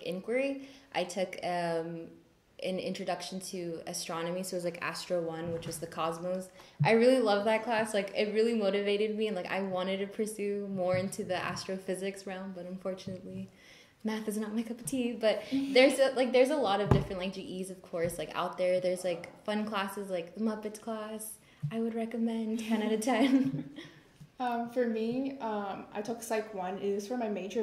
inquiry. I took um, an introduction to astronomy, so it was like Astro One, which was the cosmos. I really loved that class. Like it really motivated me, and like I wanted to pursue more into the astrophysics realm, but unfortunately, math is not my cup of tea but mhm. there's a, like there's a lot of different like ges of course like out there there's like fun classes like the muppets class i would recommend 10 out of 10 um, for me um, i took psych 1 it is for my major